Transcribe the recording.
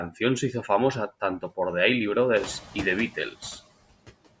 canción se hizo famosa tanto por The Isley Brothers y The Beatles.